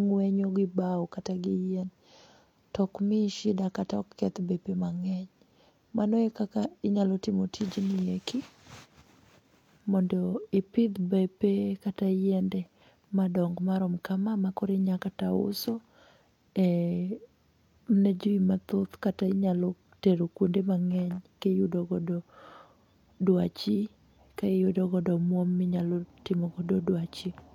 ing'wenyo gi bao kata gi yien tok mii shida, kata ok keth bepe mang'eny. Mano e kaka inyalo timo tijni eki. Mondo ipidh bepe kata yiende madong marom kama ma koro inya kata uso ne ji mathoth, kata inyalo tero kuonde mangeny, to iyudo godo dwachi, kaiyudo godo omwom ma inyalo timo godo dwachi.